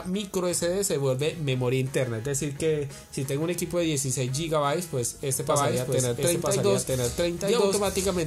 micro SD se vuelve memoria interna es decir que si tengo un equipo de 16 GB pues este pasaría a tener 32 y automáticamente